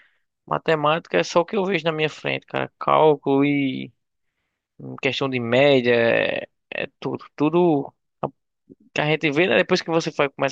matemática é só o que eu vejo na minha frente, cara. Cálculo e questão de média, é, é tudo. Tudo que a gente vê, né? Depois que você faz começa